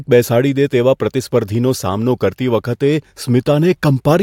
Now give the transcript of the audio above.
બેસાડી દે તેવા પ્રતિસ્પર્ધીનો સામનો કરતી વખતે સ્મિતાને કંપારીનો